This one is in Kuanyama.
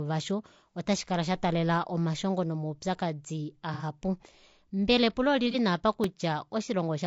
vasho otashikala sha taalela omashongo nomaupyakadi ahapu mbela epulo olili naapa kutya oshilongo osha